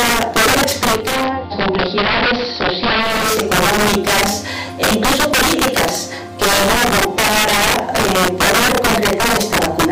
era poder explicar las complejidades sociales, económicas e incluso políticas que hubo para eh, poder concretar esta vacunación.